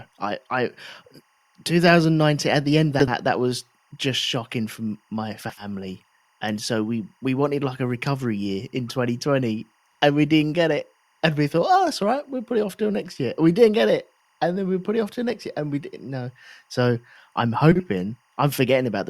I I 2019 at the end of that that was just shocking from my family. And so we, we wanted like a recovery year in 2020 and we didn't get it. And we thought, oh, that's all right. We'll put it off till next year. We didn't get it. And then we put it off till next year. And we didn't know. So I'm hoping, I'm forgetting about the